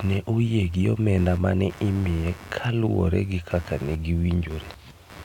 ne oyie gi omenda mane imiye kaluwore gi kaka negiwinjore.